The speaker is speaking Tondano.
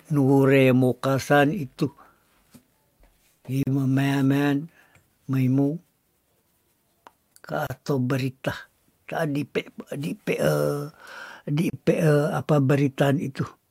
nuwure mokasan itu wime mea- mean meimou, kaato berita tadi pe pedi pe di pe apa beritaan itu